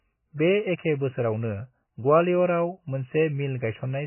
बे एखे बोसोरावनो ग्वालियरआव मोनसे मिल गायसन्नाय